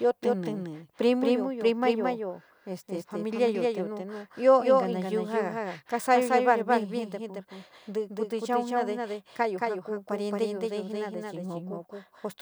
io tíní primayo, primayo este familiayo un io inka nayiu ja kasayo llevar bien ji te ntíí kuítí cha´aun jena´ade ka´ayo ja ku parienteyo de jena´ade chi yua ku